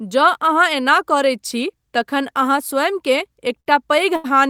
जँ अहाँ एना करैत छी तखन अहाँ स्वयंकेँ एकटा पैघ हानिक